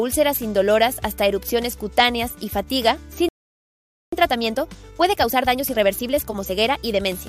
úlceras indoloras hasta erupciones cutáneas y fatiga, sin tratamiento, puede causar daños irreversibles como ceguera y demencia.